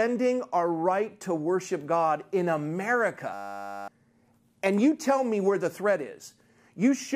defending our right to worship God in America. And you tell me where the threat is. You show